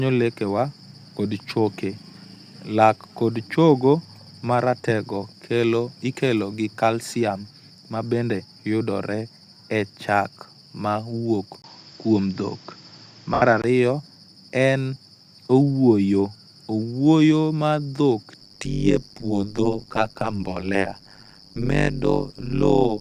lekewa kod choke. Lak kod chogo maratego kelo ikelo gi calcium ma bende yudore e chak ma wuok kuom dhok. Mar ariyo en owuoyo, owuoyo mar dhok tiyo e puodho kaka mbolea medo lowo